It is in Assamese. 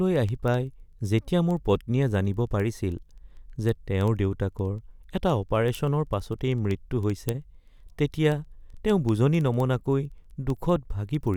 আহি পাই যেতিয়া মোৰ পত্নীয়ে জানিব পাৰিছিল যে তেওঁৰ দেউতাকৰ এটা অপাৰেশ্যনৰ পাছতেই মৃত্যু হৈছে তেতিয়া তেওঁ বুজনি নমনাকৈ দুখত ভাগি